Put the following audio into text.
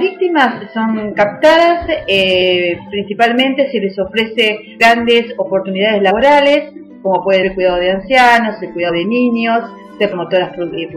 víctimas son captadas eh, principalmente si les ofrece grandes oportunidades laborales, como pueden el cuidado de ancianos, el cuidado de niños, ser promotoras